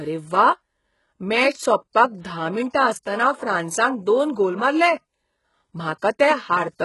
अरे व्वा! मॅच सोंपपाक धा मिण्टां आसतना फ्रांसान दोन गोल मारले! म्हाका ते हारतलेच